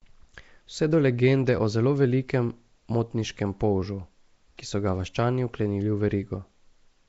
Vse do legende o zelo velikem motniškem polžu, ki so ga vaščani vklenili v verigo.